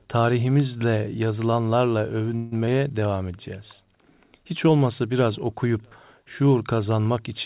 tarihimizle yazılanlarla övünmeye devam edeceğiz? Hiç olmasa biraz okuyup şuur kazanmak